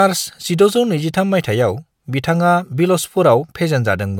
March 1623 मायथाइयाव बिथाङा बिल'चपुरआव फेजेनजादोंमोन।